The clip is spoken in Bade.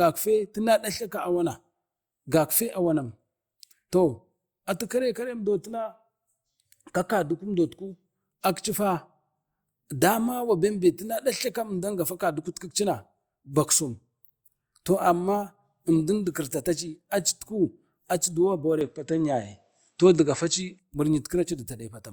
gagfe tuna datla ka a wana gagfe awanam to atuka kare karen do tuna kakadu findotku aci fa damaw bembe i tuna datla ka emdam gafa kadukutcina bakson amma emdun du kircacaci acitku aci duwo aborik pata tamyaye to du gafaci muryitkiri ey dutade patam.